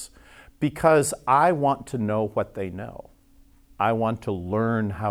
because I want to know what they know. I want to learn how